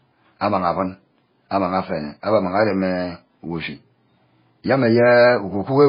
amang aven, amang afene abbe amang arem ushi, nyameh nne uka-ku